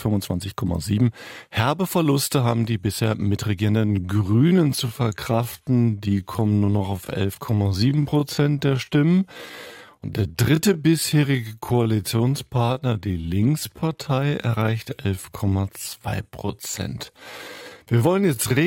25,7. Herbe Verluste haben die bisher mitregierenden Grünen zu verkraften. Die kommen nur noch auf 11,7 Prozent der Stimmen. Und der dritte bisherige Koalitionspartner, die Linkspartei, erreicht 11,2 Prozent. Wir wollen jetzt